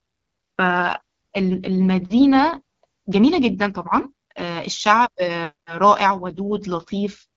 فالمدينة جميلة جدا طبعا آه، الشعب آه، رائع ودود لطيف